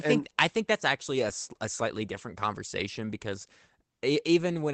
think and... I think that's actually a, a slightly different conversation because even when